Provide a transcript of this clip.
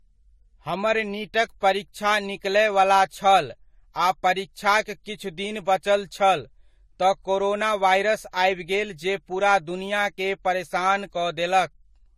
हमर नीटक परीक्षा निकलयवला छल आ परीक्षाक किछु दिन बचल छल, तऽ कोरोना वायरस आबि गेल जे पूरा दुनिआकेँ परेसान कऽ देलक।